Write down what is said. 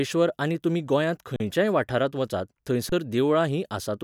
आनी तुमी गोंयांत खंयच्याय वाठारांत वचात, थंयसर देवळां हीं आसातूच.